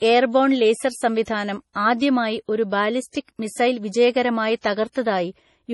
airborne laser സംവിധാനം ആദ്യമായി ഒരു ബാലിസ്റ്റിക് മിസൈൽ വിജയകരമായി തകർത്തതായി